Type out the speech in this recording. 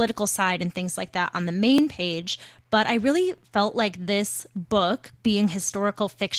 political side and things like that on the main page. But I really felt like this book, being historical